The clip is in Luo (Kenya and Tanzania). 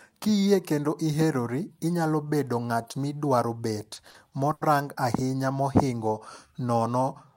Kiyie kendo i herori, inyalo bedo ng'at midwaro bet. morang ahinya mohingo